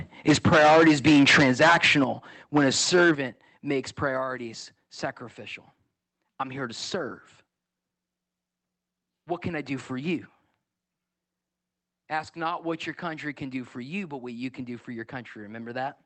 is priorities being transactional when a servant makes priorities sacrificial. I'm here to serve. What can I do for you? Ask not what your country can do for you, but what you can do for your country. Remember that?